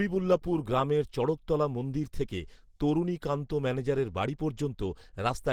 হবিবুল্লাপুর গ্রামের চঢ়কতলা মন্দির থেকে তরুণী কান্ত ম্যানেজারের বাড়ি পর্যন্ত রাস্তায়